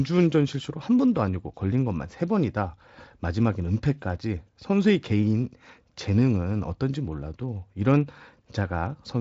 음주운전 실수로 한 번도 아니고 걸린 것만 세 번이다. 마지막엔 은폐까지 선수의 개인 재능은 어떤지 몰라도 이런 각자가